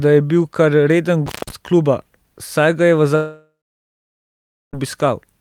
da je bil kar reden kluba, saj ga je v obiskal.